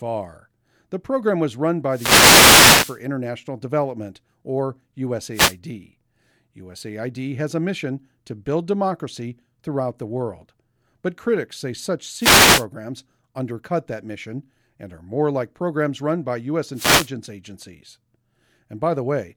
far. The program was run by the U.S. Agency for International Development, or USAID. USAID has a mission to build democracy throughout the world. But critics say such secret programs undercut that mission and are more like programs run by U.S. intelligence agencies. And by the way,